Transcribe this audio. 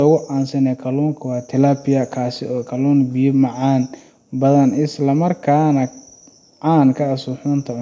ugu caansan waxaa ka mid ah kalluunka tilapia, kaas oo ah kalluun biyo macaan ku badan isla markaana caan ka ah suxunta iyo